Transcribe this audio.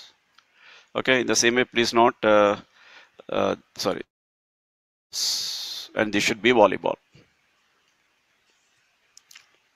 Okay, in the same way, please note, uh, uh, sorry, tennis and this should be volleyball.